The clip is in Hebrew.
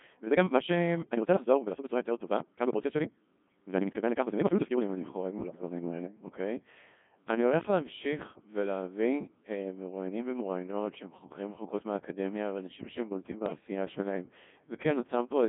וזה גם מה שאני רוצה לחזור ולעשות בצורה יותר טובה, כאן בפודקאסט שלי, ואני מתכוון לכך, ואתם יודעים מה, אפילו תזכירו לי אם אני חורג מהדברים האלה, אוקיי? אני הולך להמשיך ולהביא אה, מרואיינים ומרואיינות שהם חוקרים וחוקרות מהאקדמיה, ואנשים שהם בולטים בעשייה שלהם. וכן, נוצר פה